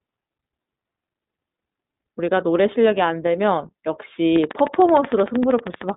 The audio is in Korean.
우리가 노래 실력이 안 되면 역시 퍼포먼스로 승부를 볼 수밖에